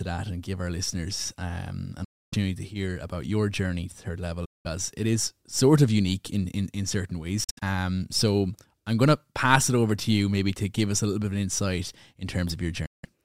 that and give our listeners um, an opportunity to hear about your journey to third level because it is sort of unique in in, in certain ways. Um, so I'm going to pass it over to you, maybe to give us a little bit of an insight in terms of your journey.